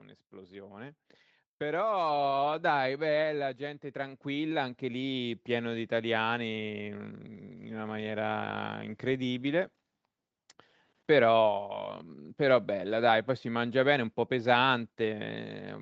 un'esplosione. Però dai, bella, gente tranquilla, anche lì pieno di italiani mm, in una maniera incredibile. Però, mm, però bella, dai, poi si mangia bene, un po' pesante, eh,